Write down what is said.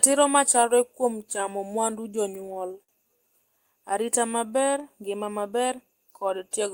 ratiro machalre kuom chamo mwandu jonyuol, arita maber, ngima maber, kod